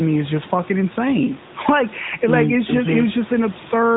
me is just fucking insane. Like, mm-hmm. like mm, it's just mm-hmm. it was just an absurd